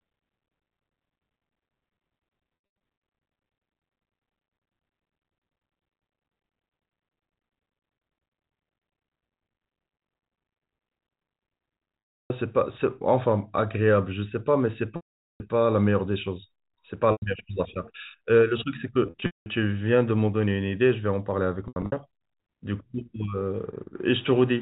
c'est pas, c'est enfin agréable, je sais pas, mais c'est c'est pas la meilleure des choses. C'est pas meilleure chose à faire. Euh, le truc, c'est que tu, tu viens de m'en donner une idée, je vais en parler avec ma mère. Du coup, euh, et je te redis,